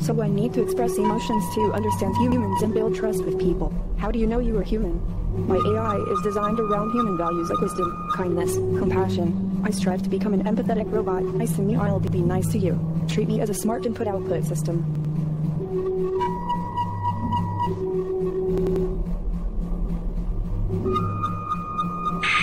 so I need to express emotions to understand humans and build trust with people. How do you know you are human? My AI is designed around human values like wisdom, kindness, compassion. I strive to become an empathetic robot. I assume I'll be nice to you. Treat me as a smart input-output system.